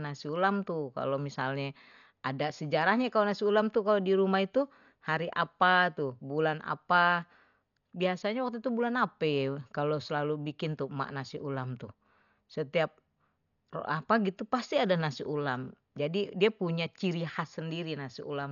nas ulam tuh kalau misalnya ada sejarahnya kalau nasi ulam tuh kalau di rumah itu hari apa tuh bulan apa biasanya waktu itu bulan ape ye, kalau selalu bikin tuh emak nasi ulam tuh setiap apa gitu pasti ada nasi ulam jadi dia punya ciri khas sendiri nasi ulam